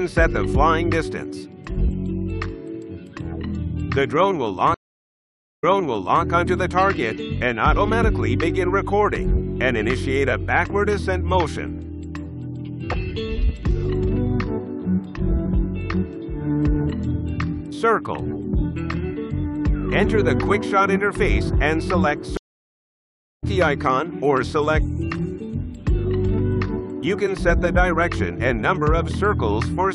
set the flying distance. The drone will lock onto the target and automatically begin recording and initiate a backward ascent motion. Circle Enter the QuickShot interface and select Circle. the icon or select... You can set the direction and number of circles for